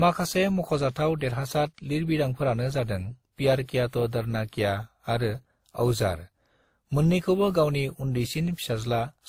माखासे मख'जाथाव देरहासाद लिरबिदांफोरानो जादों प्यार किया तो डरना क्या आरो औजार, मोननैखौबो गावनि उनदैसिन फिसाज्ला